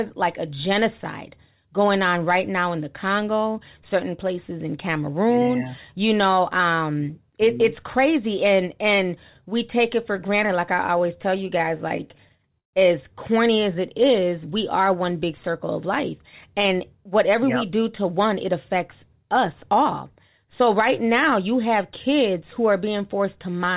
there's like a genocide going on right now in the Congo, certain places in Cameroon. Yeah. You know, um, it, it's crazy, and and we take it for granted. Like I always tell you guys, like as corny as it is, we are one big circle of life, and whatever yep. we do to one, it affects us all. So right now, you have kids who are being forced to mine